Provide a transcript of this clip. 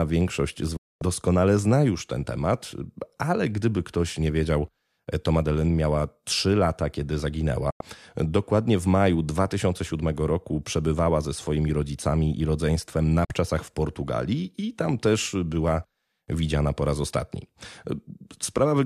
większość z doskonale zna już ten temat, ale gdyby ktoś nie wiedział, y, to Madeleine miała 3 lata, kiedy zaginęła. Dokładnie w maju 2007 roku przebywała ze swoimi rodzicami i rodzeństwem na wczasach w Portugalii i tam też była widziana po raz ostatni. Sprawa